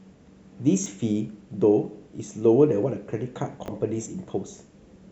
this fee though is lower than what the credit card companies impose